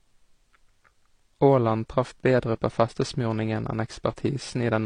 Aaland traff bedre på festesmurningen enn ekspertisen i den